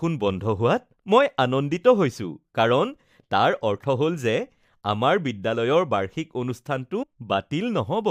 বন্ধ হোৱাত মই আনন্দিত হৈছো কাৰণ তাৰ অৰ্থ হ'ল যে আমাৰ বিদ্যালয়ৰ বাৰ্ষিক অনুষ্ঠানটো বাতিল নহ'ব